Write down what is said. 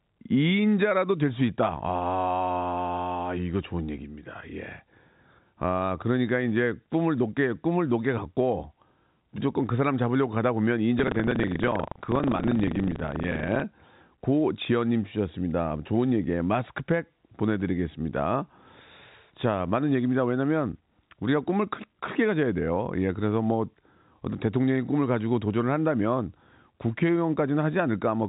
2인자라도 될 수 있다. 아, 이거 좋은 얘기입니다. 예. 아, 그러니까 이제 꿈을 높게, 꿈을 높게 갖고 무조건 그 사람 잡으려고 가다 보면 2인자가 된다는 얘기죠. 그건 맞는 얘기입니다. 예. 고지연님 주셨습니다. 좋은 얘기에 마스크팩 보내드리겠습니다. 자, 맞는 얘기입니다. 왜냐면 우리가 꿈을 크, 크게 가져야 돼요. 예, 그래서 뭐 어떤 대통령의 꿈을 가지고 도전을 한다면 국회의원까지는 하지 않을까 뭐